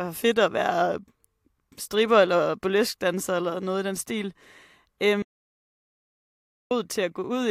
være fedt at være stripper eller burleskdanser eller noget i den stil. Øhm, mod til at gå ud i